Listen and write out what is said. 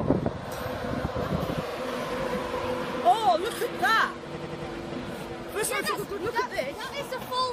Oh, look at that! First yeah, time I took a good look that, at this. That is a full